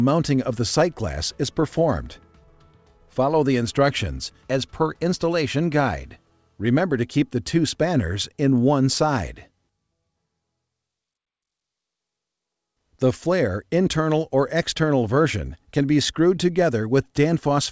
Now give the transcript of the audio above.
mounting of the sight glass is performed. Follow the instructions as per installation guide. Remember to keep the two spanners in one side. The flare internal or external version can be screwed together with Danfoss